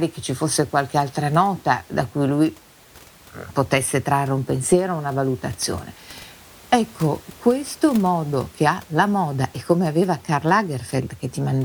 che ci fosse qualche altra nota da cui lui potesse trarre un pensiero, una valutazione. Ecco, questo modo che ha la moda e come aveva Karl Lagerfeld che ti